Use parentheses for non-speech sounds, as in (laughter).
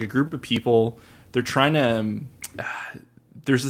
a group of people they're trying to um, (sighs) there's